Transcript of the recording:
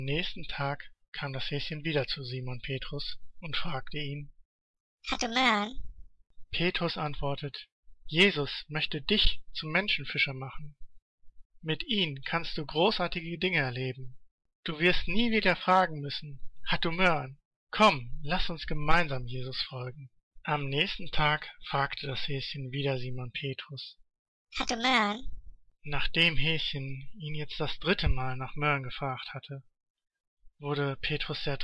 nächsten Tag kam das Häschen wieder zu Simon Petrus und fragte ihn, Hast du Möhren? Petrus antwortet, Jesus möchte dich zum Menschenfischer machen. Mit ihnen kannst du großartige Dinge erleben. Du wirst nie wieder fragen müssen, hat du Möhren? Komm, lass uns gemeinsam Jesus folgen. Am nächsten Tag fragte das Häschen wieder Simon Petrus. Hat du Möhren? Nachdem Häschen ihn jetzt das dritte Mal nach Möhren gefragt hatte, wurde Petrus sehr